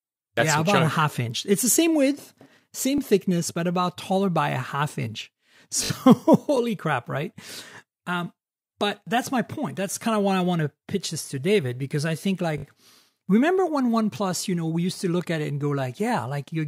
That's yeah, about chunk. a half inch. It's the same width, same thickness, but about taller by a half inch. So holy crap, right? Um, but that's my point. That's kind of why I want to pitch this to David because I think like remember when One Plus, you know, we used to look at it and go like, yeah, like you're